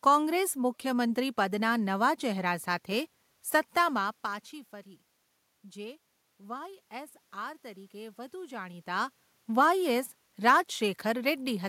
કોંગ્રેસ મુખ્યમંત્રી પદના નવા ચહેરા સાથે સત્તામાં પાછી ફરી, જે વાય.એસ.આર તરીકે વધુ જાણીતા વાય .એસ. રાજશેખર રેડ્ડી